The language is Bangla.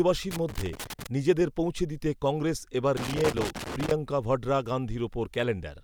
রাজ্যবাসীর মধ্যে নিজেদের পৌঁছে দিতে কংগ্রেস এবার নিয়ে এল প্রিয়ঙ্কা ভঢরা গাঁধীর ওপর ক্যালেন্ডার